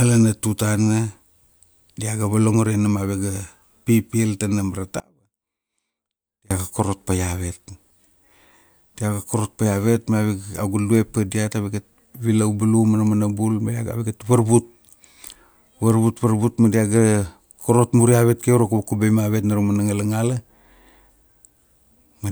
ngala na tutana diaga volongore namavega pipil tanam ra tava, Diaga korot pa iavet. Diaga korot paiavet maave, iau ga lue pa diat, ave ga vilau bulu ma na manabuma avega varvut, varvut, varvut ma diaga, korot mur avet uro mana kumkubai mavet na ra mana ngalangala, ma